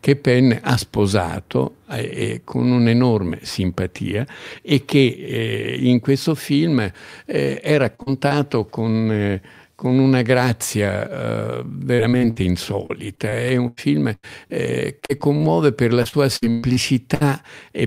che Penn ha sposato eh, con un'enorme simpatia e che eh, in questo film eh, è raccontato con eh, con una grazia eh, veramente insolita. È un film eh, che commuove per la sua semplicità e